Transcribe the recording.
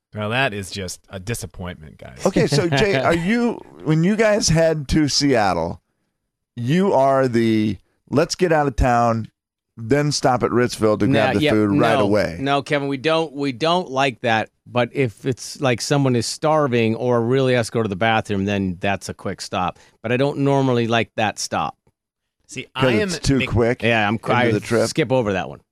Well, that is just a disappointment, guys. Okay, so Jay, are you when you guys head to Seattle, you are the let's get out of town then stop at Ritzville to grab the yeah, food right no, away. No, Kevin, we don't we don't like that. But if it's like someone is starving or really has to go to the bathroom, then that's a quick stop. But I don't normally like that stop. See, I am too Mc- quick. Yeah, I'm I the skip over that one.